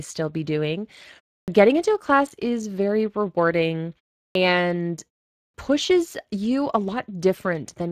still be doing. But getting into a class is very rewarding and pushes you a lot different than